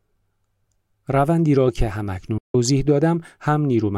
روندی را که همکنون توضیح دادم هم نیرومند